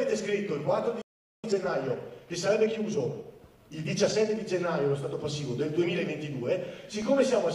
avete scritto il 4 di gennaio che sarebbe chiuso il 17 di gennaio lo stato passivo del 2022, siccome siamo al